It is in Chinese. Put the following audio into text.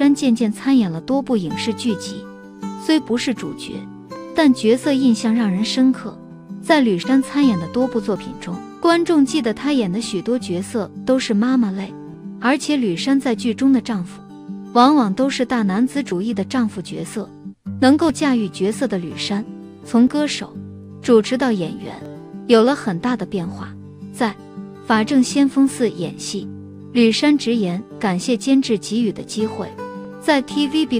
珊渐渐参演了多部影视剧集，虽不是主角，但角色印象让人深刻。在吕珊参演的多部作品中，观众记得她演的许多角色都是妈妈类，而且吕珊在剧中的丈夫，往往都是大男子主义的丈夫角色。能够驾驭角色的吕珊，从歌手、主持到演员，有了很大的变化。在《法证先锋四》演戏，吕珊直言感谢监制给予的机会。在 TVB